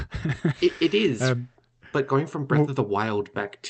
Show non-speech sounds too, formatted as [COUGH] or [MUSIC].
[LAUGHS] it, it is, um, but going from Breath well, of the Wild back